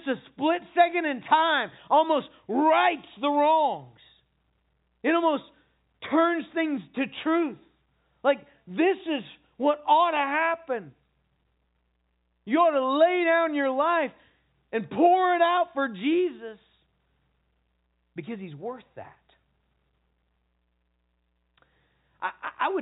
a split second in time, almost rights the wrongs. It almost turns things to truth. Like, this is what ought to happen. You ought to lay down your life and pour it out for Jesus because he's worth that. I, I would